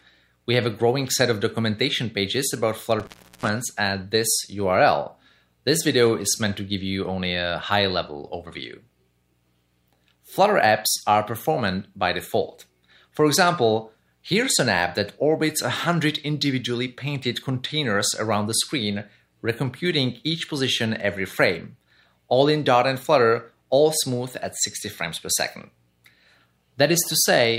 We have a growing set of documentation pages about Flutter performance at this URL. This video is meant to give you only a high-level overview. Flutter apps are performant by default. For example, here's an app that orbits 100 individually painted containers around the screen, recomputing each position every frame. All in Dart and Flutter, all smooth at 60 frames per second. That is to say,